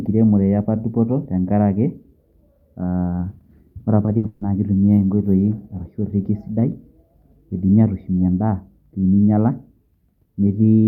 enkiremore eapa dupoto tenkaraki ah Ore apa tiapa na kitumiai enkoitoi ashu orrekie sidai, keidimi atushum endaa pe minyala, metii